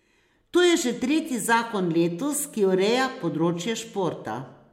To je že tretji zakon letos, ki ureja področje športa.